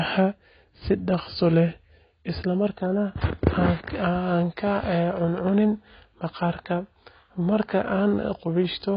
si dhakhso leh, isla markaana aan ka cuncunin maqaarka. Marka aan